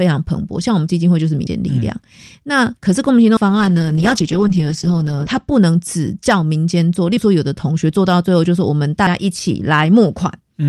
常蓬勃，像我们基金会就是民间力量。那可是公民行动方案呢？你要解决问题的时候呢，它不能只叫民间做。例说，有的同学做到最后就是我们大家一起来募款，